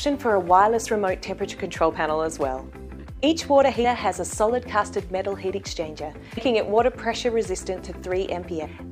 for a wireless remote temperature control panel as well. Each water heater has a solid casted metal heat exchanger, making it water pressure resistant to 3 MPa.